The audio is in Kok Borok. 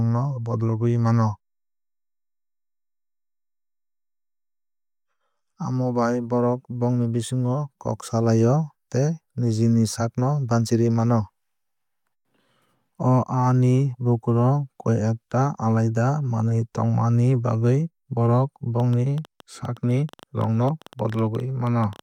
no bodologwui mano. Amo bai borok bongni bisingo kok salai o tei niji ni saak no banchirwui mano. O aa ni bukur o koi ekta alaida manwui tongmani bagwui borok bongni saak ni rong no bodologwui mano.